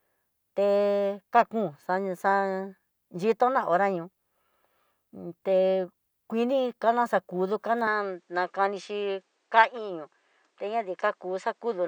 te ka kom xa xa xhitona horá ñoo té kuini kana xakudu kana, naka kanixhi ka iño tena de kaku xakuduna